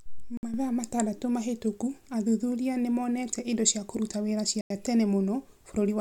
Mathaa matandatũ mahĩtũku athuthuria nĩ monete indo cia kũruta wĩra cia tene mũno bũrũri